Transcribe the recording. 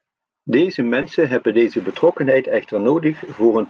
Deze mensen hebben deze betrokkenheid echter nodig voor hun